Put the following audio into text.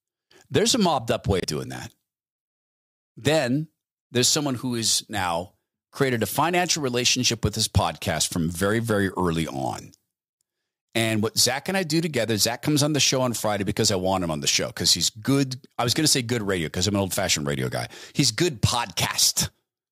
there's a mobbed up way doing that. Then there's someone who is now created a financial relationship with this podcast from very, very early on. And what Zach and I do together, Zach comes on the show on Friday because I want him on the show because he's good. I was going to say good radio because I'm an old fashioned radio guy. He's good podcast.